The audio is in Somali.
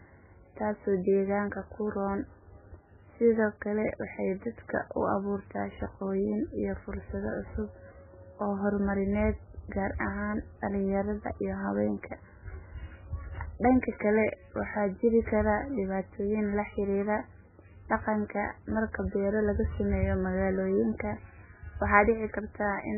taasoo deegaanka u roon. Sidoo kale waxay dadka u abuurtaa shaqooyin iyo fursado cusub oo horumarineed, gaar ahaan dhalinyarada iyo haweenka. Dhanka kale, waxaa jiri kara dhibaatooyin la xiriira dhaqanka. Marka beero laga sameeyo magaalooyinka, waxaa dhici karta in